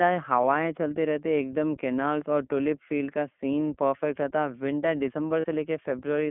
ہوائیں چلتی رہتی. ایک دم کینالز اور ٹولپ فیلڈ کا سین پرفیکٹ رہتا. ونٹر دسمبر سے لے کے فروری